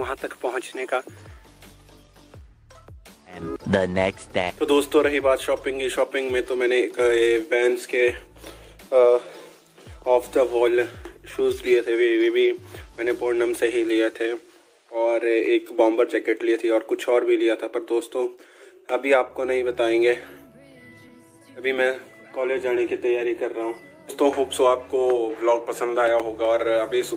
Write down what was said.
वहाँ तक पहुँचने का द नेक्स्ट डे तो दोस्तों रही बात शॉपिंग की शॉपिंग में तो मैंने एक वैंस के ऑफ द वॉल शूज़ लिए थे वे वे भी मैंने पूर्णम से ही लिए थे और एक बॉम्बर जैकेट लिए थी और कुछ और भी लिया था पर दोस्तों अभी आपको नहीं बताएंगे अभी मैं कॉलेज जाने की तैयारी कर रहा हूँ दोस्तों होप्स आपको ब्लॉग पसंद आया होगा और अभी